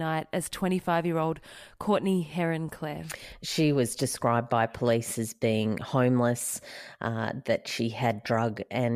night as 25 year old Courtney Herron Clare. She was described by police as being homeless, uh, that she had drug